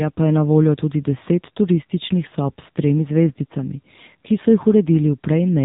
pa je na voljo tudi deset turističnih sob s tremi zvezdicami, ki so jih uredili v prej